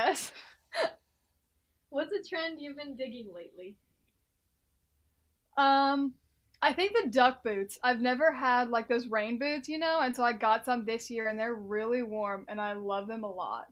guess. What's a trend you've been digging lately? Um, I think the duck boots. I've never had like those rain boots, you know, and so I got some this year and they're really warm and I love them a lot.